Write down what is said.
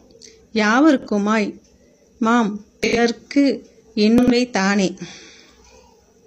யாவருக்குமாய் மாம் பிறர்க்கு இன்னுரை தானே